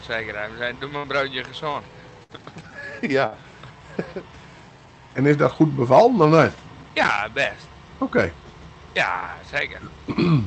zekerheid. We zijn doe maar een broodje gezond. ja. En is dat goed bevallen of niet? Ja, best. Oké. Ja, zeker.